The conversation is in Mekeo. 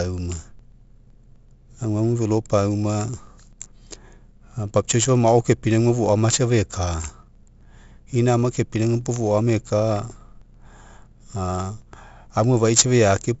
Aguagu felopauma papiau safa mao kepinauga foama safa eka. Ina ama kepinauga puo foama eka amu afai safa eake